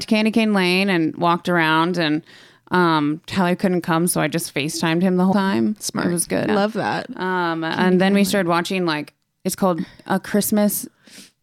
to Candy Cane Lane and walked around and um Tyler couldn't come, so I just FaceTimed him the whole time. Smart. It was good. I love that. Um Candy and then Cane we started watching like it's called a Christmas